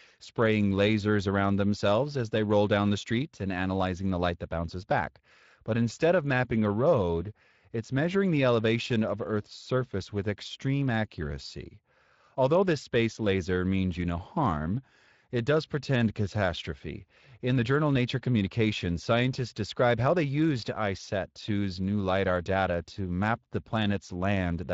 spraying lasers around themselves as they roll down the street and analyzing the light that bounces back. But instead of mapping a road, it's measuring the elevation of Earth's surface with extreme accuracy. Although this space laser means you no harm, it does pretend catastrophe. In the journal Nature Communications, scientists describe how they used ICESat-2's new LIDAR data to map the planet's land